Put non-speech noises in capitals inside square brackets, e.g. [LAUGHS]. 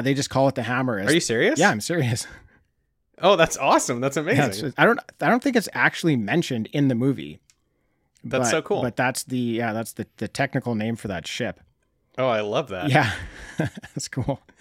they just call it the hammer. Are you serious? Yeah, I'm serious. [LAUGHS] Oh, that's awesome. That's amazing. Yeah, I don't I don't think it's actually mentioned in the movie. That's but, so cool. But that's the yeah, that's the, the technical name for that ship. Oh, I love that. Yeah. [LAUGHS] that's cool.